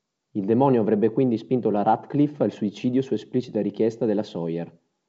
Il demonio avrebbe quindi spinto la Ratcliffe al suicidio su esplicita richiesta della Sawyer.